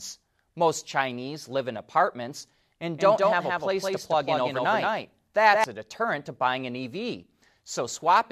Most Chinese live in apartments and don't have a place to plug in overnight. That's a deterrent to buying an EV. So, swapping,